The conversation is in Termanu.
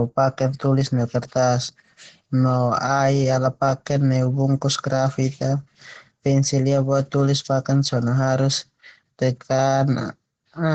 bisa pake tulis neu kertas, ni ai ala paken neu bungkus grafit. Pensil ia boe rulis paken so na harus ne'en fa ho